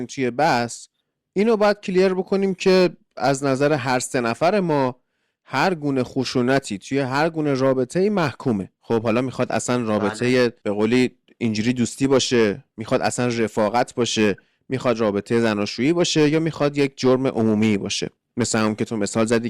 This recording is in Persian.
توی بحث اینو باید کلیر بکنیم که از نظر هر سه نفر ما هر گونه خشونتی توی هر گونه رابطه محکومه خب حالا میخواد اصلا رابطه بله. به قولی اینجوری دوستی باشه میخواد اصلا رفاقت باشه میخواد رابطه زناشویی باشه یا میخواد یک جرم عمومی باشه مثل هم که تو مثال زدی